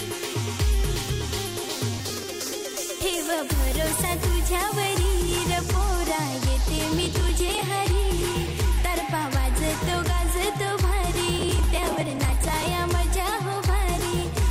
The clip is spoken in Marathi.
भरोसा र पोरा येते मी तुझे हरी तरपा वाजतो गाजतो भारी त्यावर नाचाया मजा हो भारी